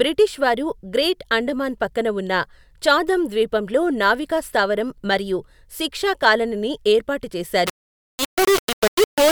British వారు great Andaman పక్కన ఉన్న చాథమ్ ద్వీపంలో నావికా స్థావరం మరియు శిక్షా కాలనీని ఏర్పాటు చేశారు, ఇక్కడే ఇప్పటి